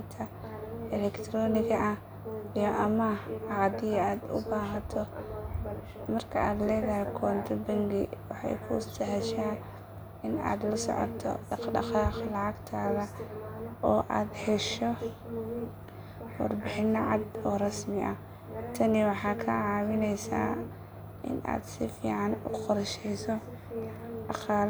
elektarooniga ah, iyo amaah haddii aad u baahato. Marka aad leedahay koonto bangi, waxay kuu sahashaa in aad la socoto dhaqdhaqaaqa lacagtaada oo aad hesho warbixino cad oo rasmi ah. Tani waxay kaa caawisaa in aad si fiican u qorshayso